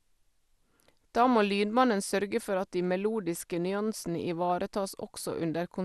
Da må lydmannen sørge for at de melodiske nyansene ivaretas også under